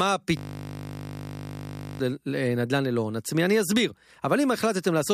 מה הפתרון? לנדל"ן ללא הון עצמי? אני אסביר. אבל אם החלטתם לעשות